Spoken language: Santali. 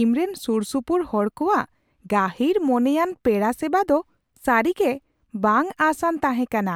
ᱨᱮᱱ ᱥᱩᱨᱼᱥᱩᱯᱩᱨ ᱦᱚᱲ ᱠᱚᱣᱟᱜ ᱜᱟᱹᱦᱤᱨᱼᱢᱚᱱᱮᱭᱟᱱ ᱯᱮᱲᱟᱼᱥᱮᱵᱟ ᱫᱚ ᱥᱟᱹᱨᱤᱜᱮ ᱵᱟᱝᱼᱟᱸᱥᱼᱟᱱ ᱛᱟᱦᱮᱸ ᱠᱟᱱᱟ